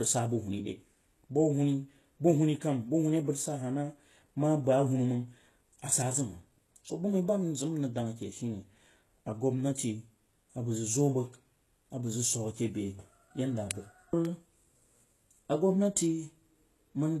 rig sah bu wuni buni buni kam buni a bang rig sah na ma bang awnunu sah zang mang to bu be mni bn nzam nrig dang keh bang gwabnati a bang zang zu bang a banf zang suk keh bei yeh da a bang ku, gwabnati ma